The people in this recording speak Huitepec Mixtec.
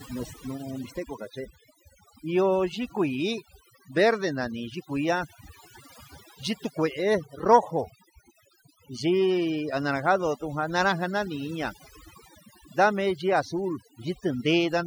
mixteco kache, iho chikuii verde nani yuku ihá yukue'e rojo yii anaranjado tuu na naranja nani ihá ndame yii azul nditande